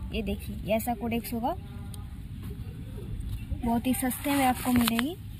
ये देखिए ऐसा कोडेक्स होगा बहुत ही सस्ते में आपको मिलेगी